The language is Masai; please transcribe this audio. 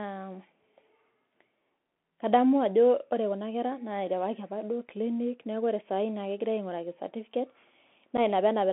naa ore Kuna kera nidapa apa clinic neeku ore tanakata kegirai ainguraki certificate naa ena pee